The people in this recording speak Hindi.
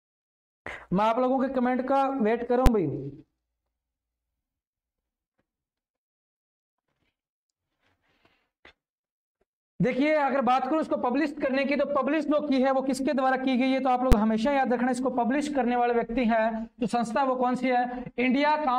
मैं आप लोगों के कमेंट का वेट कर रहा हूं भाई देखिए अगर बात करूं इसको पब्लिश करने की तो पब्लिश जो की है वो किसके द्वारा की गई है तो आप लोग हमेशा याद रखना इसको पब्लिश करने वाले व्यक्ति हैं तो संस्था वो कौन सी है इंडिया